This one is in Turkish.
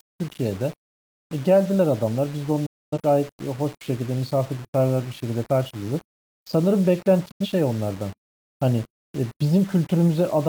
Türkiye'de. E, geldiler adamlar. Biz de onların gayet hoş bir şekilde misafirperver bir şekilde karşıladık. Sanırım beklentimiz şey onlardan. Hani e, bizim kültürümüze